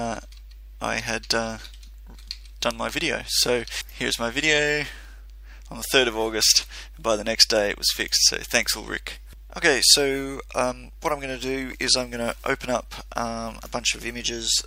uh, I had uh, done my video. So here's my video on the 3rd of August. By the next day it was fixed, so thanks Ulrich. Okay, so um, what I'm going to do is I'm going to open up um, a bunch of images